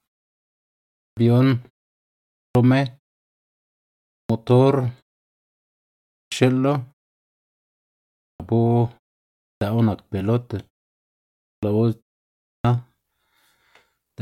abion lo me motor, xi'lu c̲h̲apu stsë'wu nak piloto por lë'wu